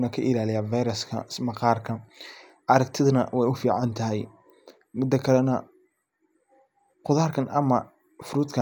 na ka ilaaliya virus ka maqarka aragtida na way u ficantahy. Mida kale na qudarkan ama fruit